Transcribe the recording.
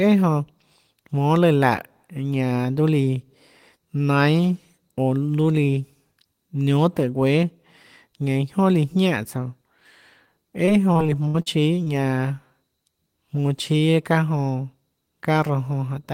eà jonã jmónâ lùã laùhå ñanã luâ líã naínâ oå luâ líã niónâ tùhå guéâ ñanã iâ jonâ líã jianè tsouã eà jonã líã jmónâ chíâ ñanã jmonå chíâ çánhã jonã carro jonã jánhå taã